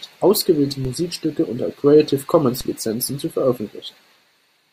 ausgewählte Musikstücke unter Creative Commons Lizenzen zu veröffentlichen.